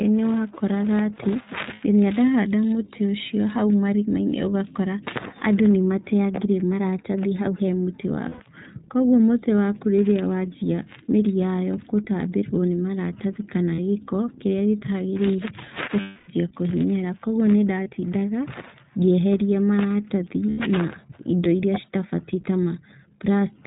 nĩwakoraga atĩ kinya ndahanda mũtĩ ũcio hau marima-inĩ ũgakora andũ nĩmateangire maratathi hau he mũtĩ wakwa. Kuoguo mũtĩ waku rĩrĩa wanjia mĩri yayo gũtambĩrwo nĩ maratathi kana gĩko kĩrĩa gĩtagĩrĩire, ũkanjia kũhinyara. Kuoguo nĩndatindaga ngĩeheria maratathi na indo iria citabatiĩ ta ma plastic